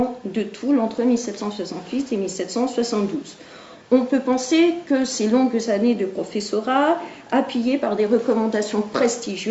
de Toul entre 1768 et 1772. On peut penser que ces longues années de professorat, appuyées par des recommandations prestigieuses,